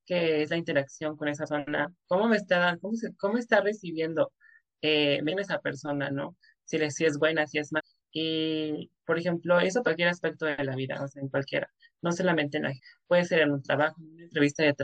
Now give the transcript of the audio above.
que es la interacción con esa persona, cómo me está dando, cómo se- cómo está recibiendo eh, mi esa persona, ¿no? Si, le, si es buena, si es Y, por ejemplo, eso cualquier aspecto de la vida, o sea, en cualquiera, no solamente en la puede ser en un trabajo, en una entrevista de